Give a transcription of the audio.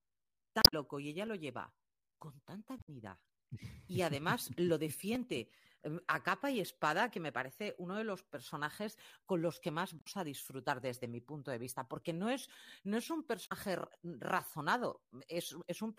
tan, loco, y ella lo lleva con tanta dignidad y además lo defiende em, a capa y espada, que me parece uno de los personajes con los que más vamos a disfrutar desde mi punto de vista, porque no es, un personaje razonado, es, es un